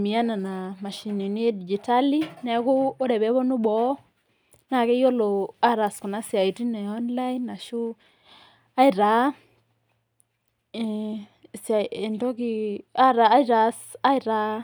nena mashinini edigitali neaku ore peepuonu boo naa peetum aatas isiaitin eonline